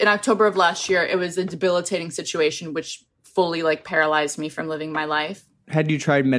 in October of last year, it was a debilitating situation which fully like paralyzed me from living my life. Had you tried